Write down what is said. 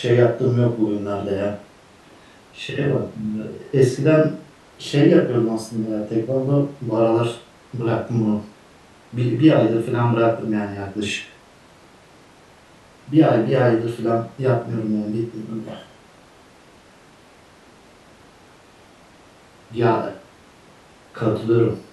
şey yaptığım yok bugünlerde ya. Şeye bak eskiden şey yapıyordum aslında ya tekvando bu aralar bıraktım bunu. Bir, bir aydır falan bıraktım yani yaklaşık. Bir ay bir aydır falan yapmıyorum yani gitmiyorum ya. Ya katılıyorum.